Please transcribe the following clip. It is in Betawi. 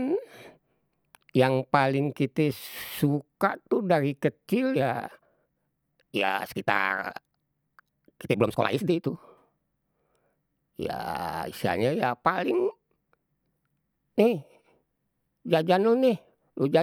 yang paling kita suka tuh dari kecil ya, ya sekitar, kite belum sekolah SD tuh. Ya istilahnye ya paling nih, jajan lu nih, lu